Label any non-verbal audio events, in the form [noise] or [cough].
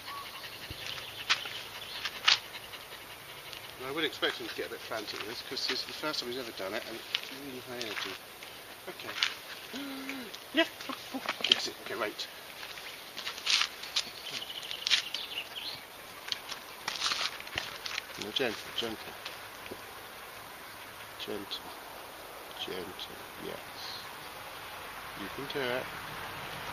I would expect him to get a bit frantic with this because this is the first time he's ever done it and really high energy. Okay. [gasps] yeah! Oh, oh. Yes, it. Okay, right. Now gentle, gentle. Gentle. Gentle, yes. You can do it.